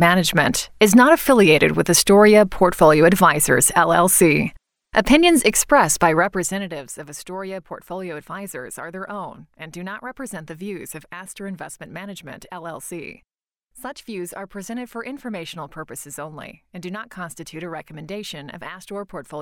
Management, is not affiliated with Astoria Portfolio Advisors, LLC. Opinions expressed by representatives of Astoria Portfolio Advisors are their own and do not represent the views of Astor Investment Management, LLC. Such views are presented for informational purposes only and do not constitute a recommendation of Astor Portfolio